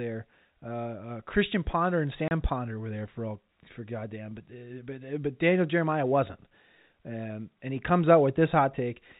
there. Uh, uh, Christian Ponder and Sam Ponder were there for all for goddamn. But uh, but uh, but Daniel Jeremiah wasn't. Um, and he comes out with this hot take